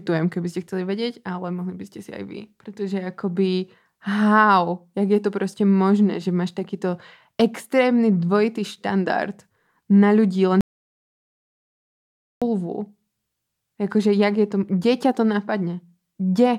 spýtujem, keby ste chceli vedieť, ale mohli by ste si aj vy. Pretože akoby how, jak je to prostě možné, že máš takýto extrémny dvojitý štandard na ľudí len vulvu. Jakože jak je to, dieťa to napadne. Kde?